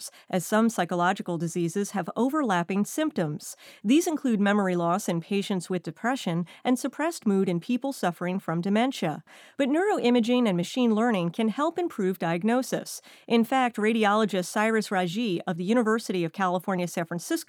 as some psychological diseases have overlapping symptoms. These include memory loss in patients with depression and suppressed mood in people suffering from dementia. But neuroimaging and machine learning can help improve diagnosis. In fact, radiologist Cyrus Raji of the University of California, San Francisco